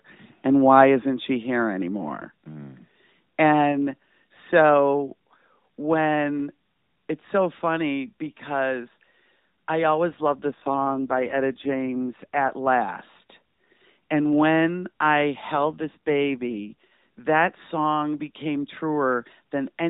and why isn't she here anymore? Mm. And so when it's so funny because I always loved the song by Etta James, At Last. And when I held this baby, that song became truer than